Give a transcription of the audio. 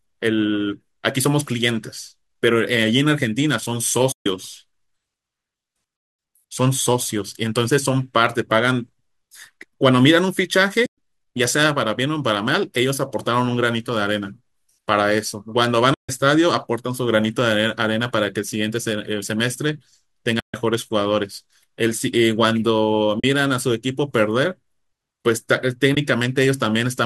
el- aquí somos clientes, pero eh, allí en Argentina son socios, son socios y entonces son parte, pagan cuando miran un fichaje, ya sea para bien o para mal, ellos aportaron un granito de arena para eso. Cuando van estadio, aportan su granito de are- arena para que el siguiente se- el semestre tengan mejores jugadores. El, si- eh, cuando miran a su equipo perder, pues ta- eh, técnicamente ellos también están